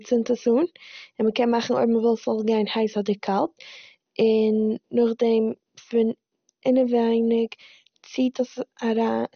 מ'צינד עס אן און מ'קען מאכן אויב מ'וויל ס'זאל גיין הייס אדער קאלט, און נאכדעם פון אינעווייניג ציעט עס אריי-